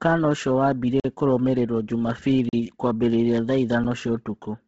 Mũkana ũcio wambirie kũrũmĩrĩrwo Jumabiri kũambĩrĩria thaa ithano cia ũtukũ.